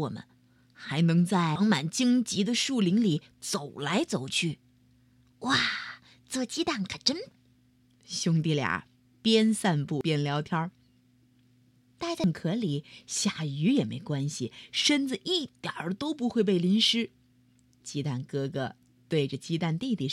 我们，还能在。长满荆棘的树林里走来走去，哇，做鸡蛋可真兄弟俩边散步边聊天儿。待在蛋壳里，下雨也没关系，身子一点儿都不会被淋湿。鸡蛋哥哥对着鸡蛋弟弟